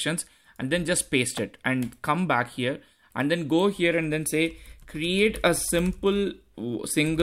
and then just paste it and come back here and then go here and then say create a simple single